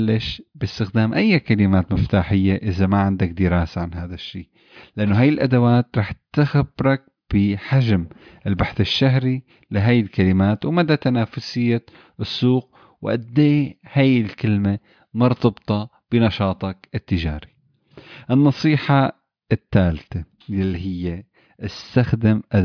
تبلش باستخدام اي كلمات مفتاحية اذا ما عندك دراسة عن هذا الشيء لانه هاي الادوات رح تخبرك بحجم البحث الشهري لهي الكلمات ومدى تنافسية السوق وقد إيه هي الكلمة مرتبطة بنشاطك التجاري النصيحة الثالثة اللي هي استخدم